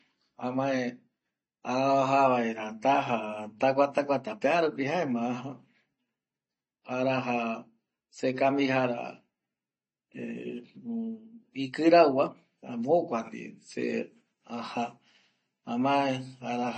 amae aja vaera tamae aja vaera taja taguata guata pearupi jaema raja se camisa jaema jokua ndie aja amea jare